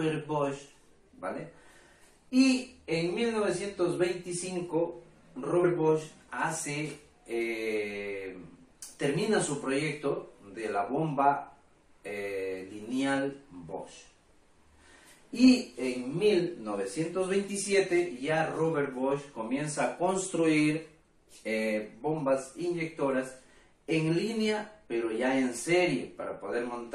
Bosch, ¿vale? Y en 1925, Robert Bosch hace, eh, termina su proyecto de la bomba eh, lineal Bosch. Y en 1927 ya Robert Bosch comienza a construir eh, bombas inyectoras en línea, pero ya en serie, para poder